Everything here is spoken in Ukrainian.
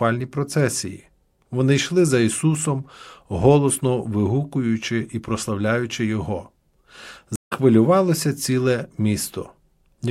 процесії. Вони йшли за Ісусом, голосно вигукуючи і прославляючи Його. Захвилювалося ціле місто.